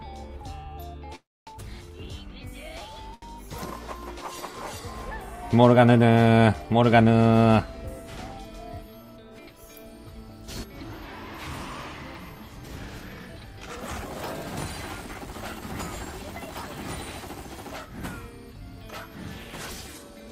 モルガヌヌモルガヌ